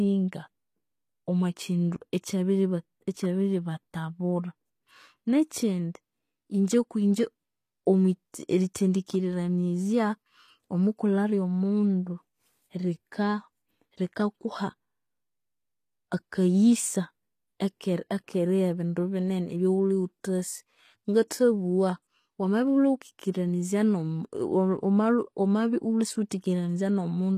omwakyindu ekya ekyabiribatabura. Nekyindi, inje okwinje erithendikiriranizya omwikulha lyomundu, lika likakuha akaghisa ake- akerigha ebindu binene ebyaghulhwe ghuthasi. Ngathabugha, wamabya ighulhwe ghukiriranizya isighulikiriranizaya nomundu